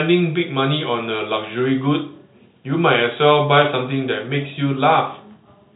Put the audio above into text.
spending big money on a luxury good you might as well buy something that makes you laugh